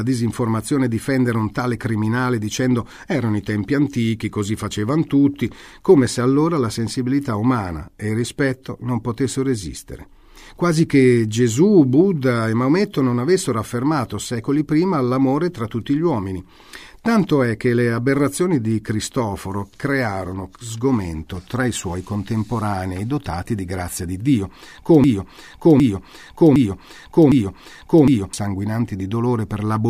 disinformazione difendere un tale criminale dicendo erano i tempi antichi, così facevano tutti, come se allora la sensibilità umana e il rispetto non potessero esistere quasi che Gesù, Buddha e Maometto non avessero affermato secoli prima l'amore tra tutti gli uomini, Tanto è che le aberrazioni di Cristoforo crearono sgomento tra i suoi contemporanei dotati di grazia di Dio, come sanguinanti di dolore per